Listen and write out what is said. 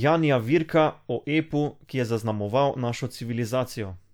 Janija Virka, o epu, ki je zaznamoval našo civilizacijo.